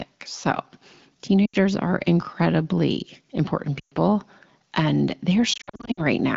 So, teenagers are incredibly important people, and they are struggling right